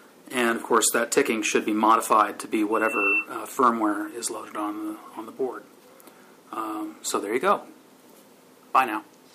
and of course, that ticking should be modified to be whatever uh, firmware is loaded on the, on the board. Um, so there you go. Bye now.